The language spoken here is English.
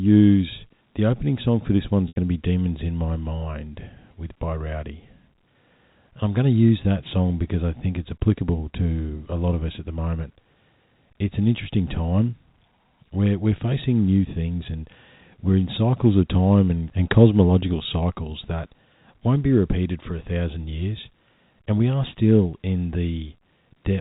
use the opening song for this one's going to be Demons in My Mind with By Rowdy. And I'm going to use that song because I think it's applicable to a lot of us at the moment. It's an interesting time. We're, we're facing new things and we're in cycles of time and, and cosmological cycles that won't be repeated for a thousand years, and we are still in the